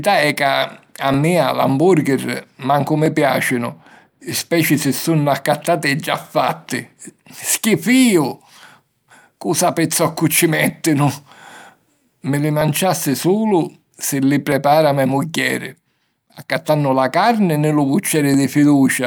è ca a mia l'ambùrghiri mancu mi piàcinu, speci si sunnu accattati già fatti; schifìu! Cu' sapi zoccu ci mèttinu! Mi li manciassi sulu si li prepara me mugghieri, accattannu la carni nni lu vucceri di fiducia